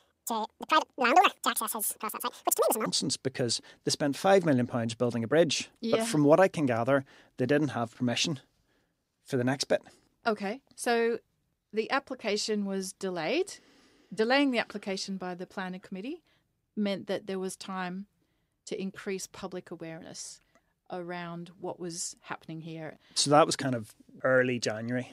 to the private landowner to access his across that site, which to me was a nonsense because they spent five million pounds building a bridge. Yeah. But from what I can gather, they didn't have permission for the next bit. Okay. So the application was delayed. Delaying the application by the planning committee meant that there was time to increase public awareness around what was happening here. So that was kind of early January